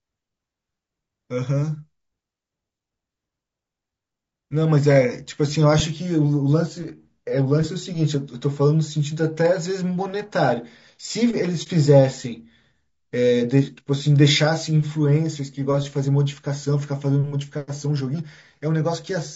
Aham. Não, mas é, tipo assim, eu acho que o o lance é, o lance é o seguinte, eu tô eu tô falando no sentido até às vezes monetário. Se eles fizessem, é, de- tipo assim, deixassem influencers que gostam de fazer modificação, ficar fazendo modificação, joguinho, é um negócio que, ia,